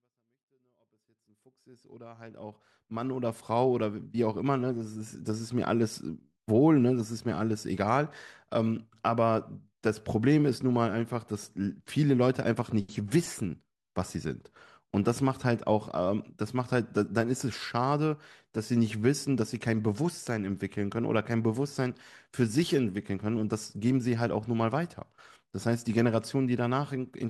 was er möchte, ne? Ob es jetzt ein Fuchs ist oder halt auch Mann oder Frau oder wie auch immer, ne? Das ist, das ist mir alles äh, wohl, ne? Das ist mir alles egal. Ähm, aber das Problem ist nun mal einfach, dass l- viele Leute einfach nicht wissen, was sie sind. Und das macht halt auch, ähm, das macht halt, da, dann ist es schade, dass sie nicht wissen, dass sie kein Bewusstsein entwickeln können oder kein Bewusstsein für sich entwickeln können. Und das geben sie halt auch nun mal weiter. Das heißt, die Generation, die danach en-